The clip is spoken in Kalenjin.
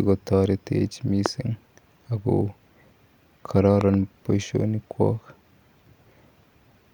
kikotaretech missing. Ako kararan boisionik kuak.